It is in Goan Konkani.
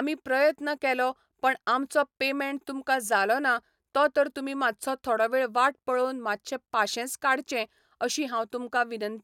आमी प्रयत्न केलो पण आमचो पेमेंट तुमकां जालो ना तो तर तुमी मातसो थोडो वेळ वाट पळोवन मातशें पाशेंस काडचें अशी हांव तुमका विनंती